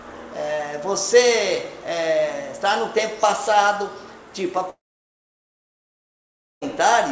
é, você é, está no tempo passado. Tipo, a comentário